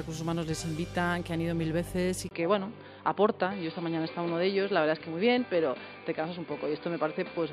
recursos humanos les invitan, que han ido mil veces y que, bueno, aportan. Yo esta mañana estaba uno de ellos, la verdad es que muy bien, pero te cansas un poco. Y esto me parece pues